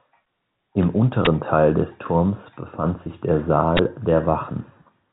Im unteren Teil des Turms befand sich der Saal der Wachen.